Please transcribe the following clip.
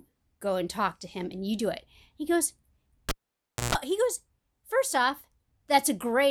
go and talk to him and you do it? He goes, He goes, first off, that's a great